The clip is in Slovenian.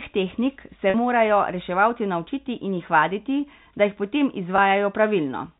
tehnik se morajo reševalci naučiti in jih vaditi, da jih potem izvajajo pravilno.